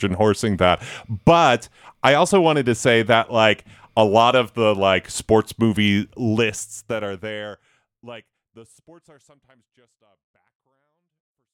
and horsing that. But I also wanted to say that, like, a lot of the like sports movie lists that are there, like, the sports are sometimes just a background for